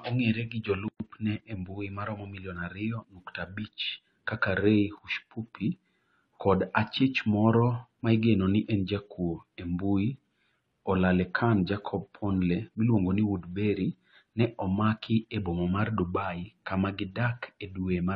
ong'ere gi jolupne e mbui maromo milion ariyo nukta abich kaka Ray Hushpuppi - kod achich moro ma igeno ni en jakuo e mbui Olalekan Jacob Ponle (miluongo ni Woodberry) ne omaki e boma mar Dubai, kama gidak, e dwe mar